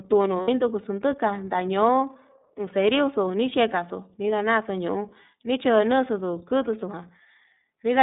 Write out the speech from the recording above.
tunu nikuxutu tukanda ño'o enserio xo nixhekaxó, nidañaxo ño'o nixhiñaxu nuu kundo'o xua